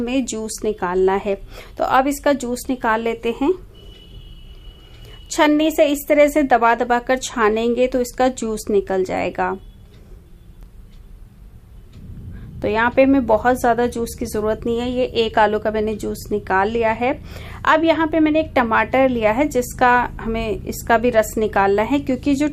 हमें जूस निकालना है तो अब इसका जूस निकाल लेते हैं छन्नी से इस तरह से दबा दबा कर छानेंगे तो इसका जूस निकल जाएगा तो यहाँ पे हमें बहुत ज़्यादा जूस की ज़रूरत नहीं है ये एक आलू का मैंने जूस निकाल लिया है अब यहाँ पे मैंने एक टमाटर लिया है जिसका हमें इसका भी रस निकालना है क्योंकि जो